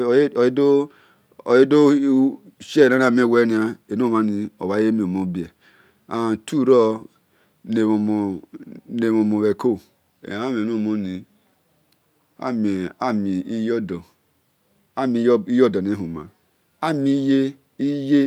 khuani and tworoh nemhon mebhe ko amiyodo nehum amiye